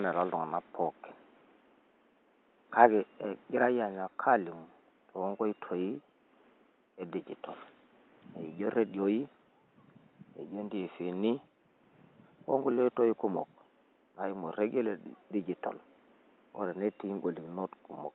mme too iltung`anak pookin kake egirai aanyok aalimu too nkoitoi e digital. Naijo redioi naijo ntiviini o nkulie oitoi kumok naimu orrekie le digital, hoo netii golikinot kumok.